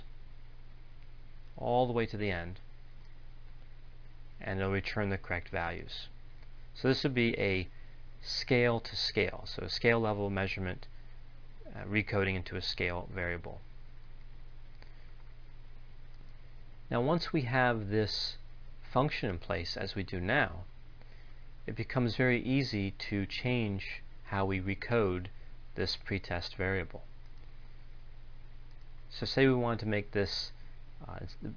all the way to the end, and it'll return the correct values. So this would be a scale to scale, so a scale level measurement uh, recoding into a scale variable. Now once we have this function in place as we do now, it becomes very easy to change how we recode this pretest variable. So say we wanted to make this uh,